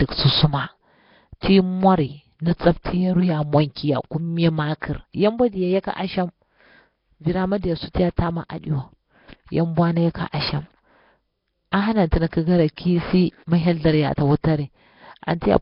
susuma ti mwari, ndi tsapti yaru yor mwanki yar kumnya makir, yobwa diya yoka asham vira ma diya suti ya taa ma aɗiwa, ya bwana yaka asham a hora anti ndi kirari kisi mi hyel tharra yata wutari, anti yar